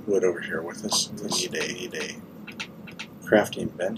wood over here with us. We need a crafting bench